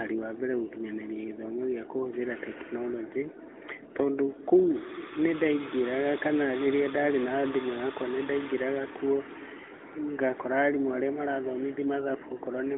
mũhari wa mbere gũkinyanĩria gĩthomo gĩa kũhũthĩra tekinoronjĩ, tondũ kũu nĩndaingĩraga kana rĩrĩa ndarĩ na thimũ yakwa nĩndaingĩraga kuo ngakora arimũ arĩa marathomithia mathabu okorwo nĩ